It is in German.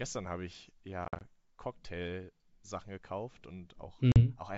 gestern habe ich ja Cocktail-Sachen gekauft und auch, mhm. auch